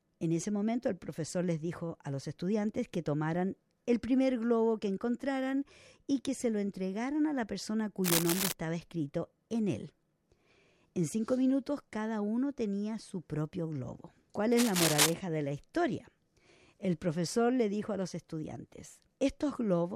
En ese momento el profesor les dijo a los estudiantes que tomaran el primer globo que encontraran y que se lo entregaran a la persona cuyo nombre estaba escrito en él. En cinco minutos cada uno tenía su propio globo. ¿Cuál es la moraleja de la historia? El profesor le dijo a los estudiantes, estos globos